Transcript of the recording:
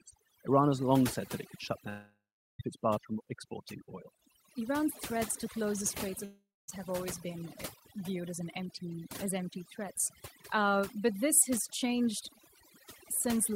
Iran has long said that it could shut down if it's barred from exporting oil. Iran's threats to close the Straits of have always been uh, viewed as an empty as empty threats, uh, but this has changed since